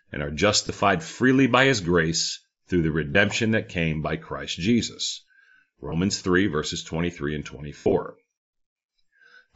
and are justified freely by his grace through the redemption that came by Christ Jesus. Romans 3, verses 23 and 24.